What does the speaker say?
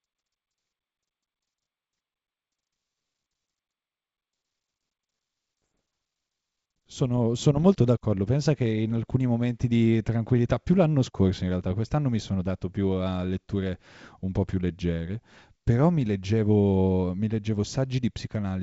Sono, sono molto d'accordo. Pensa che in alcuni momenti di tranquillità, più l'anno scorso in realtà, quest'anno mi sono dato più a letture un po' più leggere, però mi leggevo, mi leggevo saggi di psicanalisi